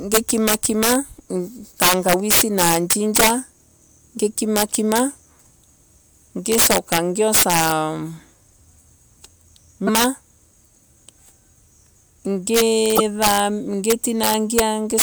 tangawisi na ginger. Ngicoka ngiosa nyama. Ngithambia